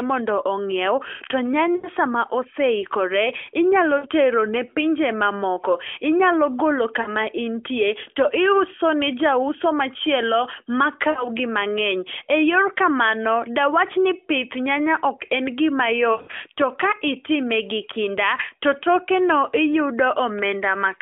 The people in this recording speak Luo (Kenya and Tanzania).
mondo onyiew. To nyanya sama oseikore, inyalo tero ne pinje ma moko. Inyalo golo kama intie, to iuso ne jauso machielo makawo gi mang'eny. E yor kamano, dawach ni pith nyanya ok en gima yot. To ka itime gi kinda, to toke no iyudo omenda ma